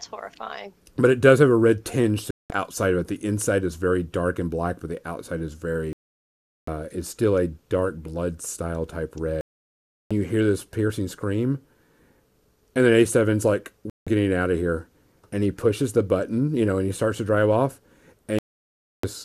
horrifying. But it does have a red tinge to outside of it. The inside is very dark and black, but the outside is very, uh, is still a dark blood style type red. you hear this piercing scream. And then A7's like, we're getting out of here. And he pushes the button, you know, and he starts to drive off. And this